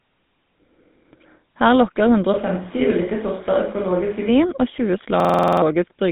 Her lokkar 150 ulike sortar økologisk vin og 20 slag økologisk